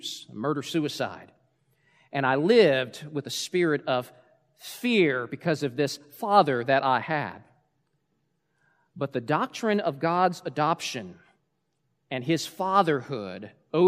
murder suicide. And I lived with a spirit of fear because of this father that I had. But the doctrine of God's adoption and his fatherhood over